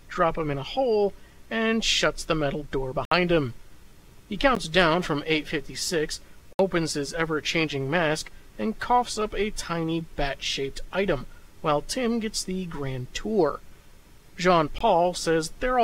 drop him in a hole, and shuts the metal door behind him. He counts down from 856, opens his ever changing mask, and coughs up a tiny bat shaped item, while Tim gets the grand tour. Jean Paul says they're